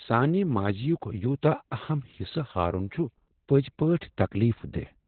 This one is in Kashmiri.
سانِہ ماضی یُک یوتاہ اہم حصہٕ ہارُن چُھ پٔزی پٲٹھۍ تکلیف دیہہ ۔